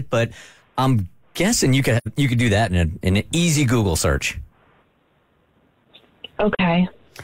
but I'm guessing you could have you could do that in, a, in an easy Google search. Okay.